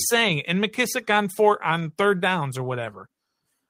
saying, and McKissic on four on third downs or whatever,